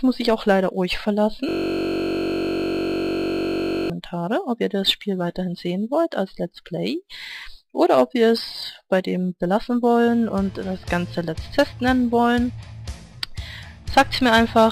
muss ich auch leider euch verlassen. Kommentare, ob ihr das Spiel weiterhin sehen wollt als Let's Play oder ob wir es bei dem belassen wollen und das Ganze Let's Test nennen wollen. Sagt mir einfach,